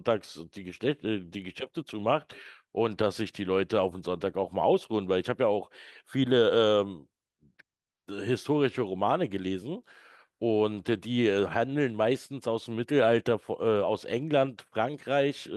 sonntags die Geschäfte, äh, die Geschäfte zumacht und dass sich die Leute auf den Sonntag auch mal ausruhen. Weil ich habe ja auch viele ähm, historische Romane gelesen und äh, die äh, handeln meistens aus dem Mittelalter, vo- äh, aus England, Frankreich,